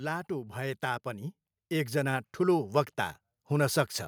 लाटो भए तापनि एकजना ठुलो वक्ता हुन सक्छ।